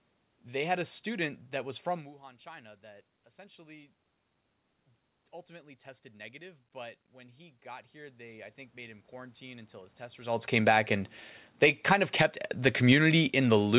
they had a student that was from Wuhan, China, that essentially ultimately tested negative. But when he got here, they, I think, made him quarantine until his test results came back. And they kind of kept the community in the loop